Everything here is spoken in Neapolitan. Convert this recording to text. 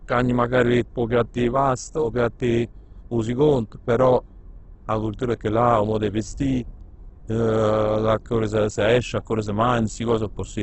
cagni magari 'o piatt 'e pasta, 'o sicond, però 'a cultura è chella'lla. 'A moda 'e vestì, a che ora s'esce, a che ora s' mangià.